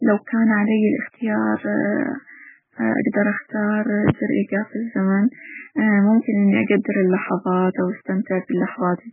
لو كان علي الإختيار أقدر أختار زر إيقاف الزمن، ممكن إني أقدر اللحظات، أو استمتع باللحظات